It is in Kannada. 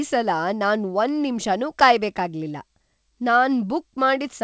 ಸಲ ನಾನ್ ಒಂದ್ ನಿಮ್ಷನೂ ಕಾಯ್ಬೇಕಾಗ್ಲಿಲ್ಲ. ನಾನ್ ಬುಕ್‌ ಮಾಡಿದ್